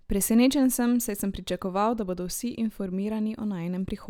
Presenečen sem, saj sem pričakoval, da bodo vsi informirani o najinem